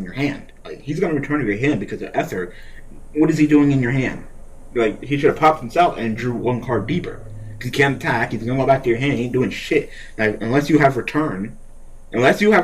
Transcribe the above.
your hand. Like he's gonna return to your hand because of Ehther. What is he doing in your hand? Like he should have popped himself and drew one card deeper. Cause he can't attack. He's gonna go back to your hand. He ain't doing shit. Like unless you have return, unless you have